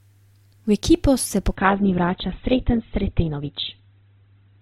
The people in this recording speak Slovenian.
V ekipo se po kazni vrača Sreten Sretenović.